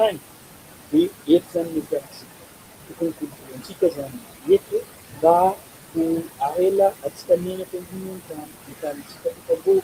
tagny de eto zany mety amintsika, tokony kolokolointsika zany ny eto mba ho ahela antsika miaigna eto ambonin'ny tany de tanintsika toko mbo